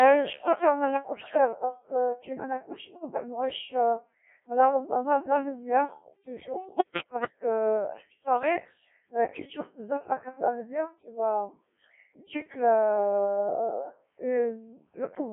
نفضل مناكلش خير، على خاطرش مين مناكلش نقدر نعيش على ربما بالضو ديما، على خاطرش كتشوف بزاف هكا في الضو راح تجيك القوه،